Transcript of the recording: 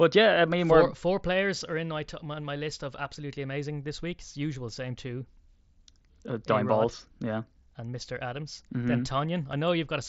but yeah, I mean, four, four players are in my t- on my list of absolutely amazing this week. It's usual, same two. Uh, Dime balls, yeah, and Mr. Adams. Mm-hmm. Then Tonyan. I know you've got a